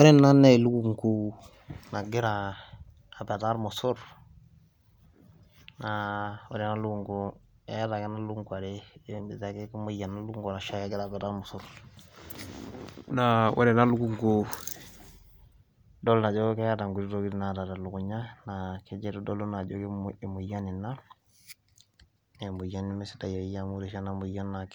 Ore ena naa elukunku nagira apetaa lmosor, naa ore ena lukunku eeta ake ena lukunku are, kemuoi ake ena lukunku ashu egira apetaa lmosor. naa ore ena lukunku, idolta ajo keeta nkuti tokitin naata te lukunya, naa kejo aitodolu ina ajo emoyian ina, naa emoyia nemesidai akeyie. amus ore oshi ena moyian naa